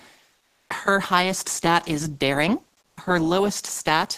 Her highest stat is daring, her lowest stat